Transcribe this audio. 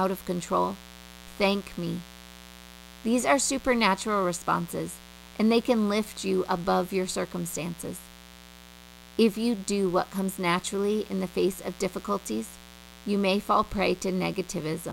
out of control, thank me. These are supernatural responses and they can lift you above your circumstances. If you do what comes naturally in the face of difficulties, you may fall prey to negativism.